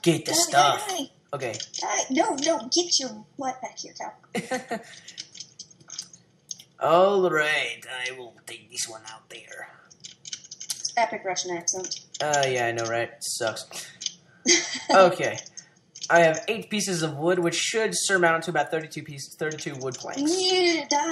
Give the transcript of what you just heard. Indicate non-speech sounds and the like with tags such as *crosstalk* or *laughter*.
Get the die, stuff. Die. Okay. Die. No, no, get your butt back here, cow. *laughs* All right, I will take this one out there. Epic Russian accent. Uh, yeah, I know, right? Sucks. *laughs* okay. I have eight pieces of wood, which should surmount to about 32 pieces, 32 wood planks. You need to